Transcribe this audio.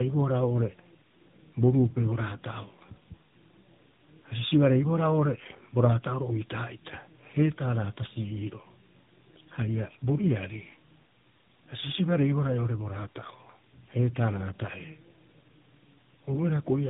huraibohara oo'ore bo ruupe bo raata'oo. A sisibareibohara oo'ore bo raata'oro oitaa'ita, heetaa raatasii iiroo. Haia bo riari, a sisibareibohara haia oo'ore bo raata'oo, heetaa raata'ee. Oru oira hioko'i